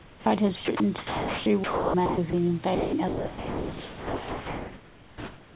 Fryd had written to "Nursery World" magazine inviting other parents to contact her.